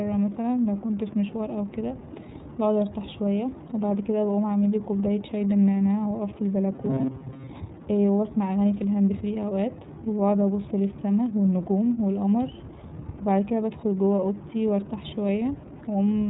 برا مثلا لو كنت في مشوار أو كده بقعد أرتاح شوية وبعد كده بقوم اعملي كوباية شاي بالنعناع وأقف في البلكونة وأسمع اغاني في الهاند فري أوقات وبقعد أبص للسما والنجوم والقمر وبعد كده بدخل جوا أوضتي وأرتاح شوية وأقوم